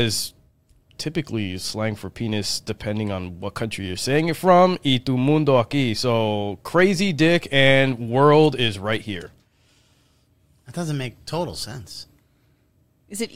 is typically slang for penis, depending on what country you're saying it from. Y tu mundo aquí. So crazy dick and world is right here. That doesn't make total sense. Is it